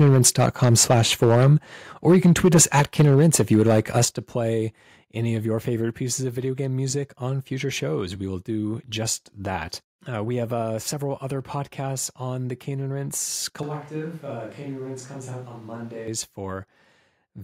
caneandrinse.com slash forum, or you can tweet us at caneandrinse if you would like us to play any of your favorite pieces of video game music on future shows. We will do just that. Uh, we have uh, several other podcasts on the Cane and Rinse Collective. Uh, Cane and Rinse comes out on Mondays for